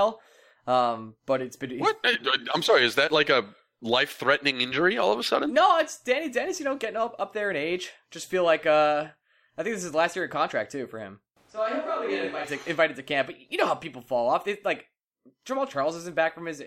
Um, but it's been what? I'm sorry. Is that like a life-threatening injury all of a sudden? No, it's Danny Dennis. You know, getting up up there in age. Just feel like uh, I think this is last year of contract too for him. So he'll probably Ooh. get invited to, invited to camp. But you know how people fall off. They like Jamaal Charles isn't back from his,